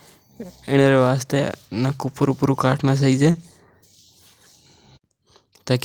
इनरे वास्ते ध्यान हु कटना चाहीजे।